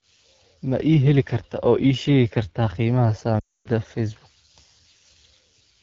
ma i heli kartaa oo ii sheegi kartaa qiimaha saamiyada facebook